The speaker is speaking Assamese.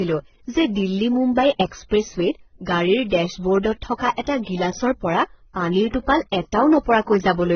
যে দিল্লী মুম্বাই এক্সপ্ৰেছৱে'ত গাড়ীৰ ডেশ্ববৰ্ডত থকা এটা গিলাচৰ পৰা পানীৰ টোপাল এটাও নপৰাকৈ যাবলৈ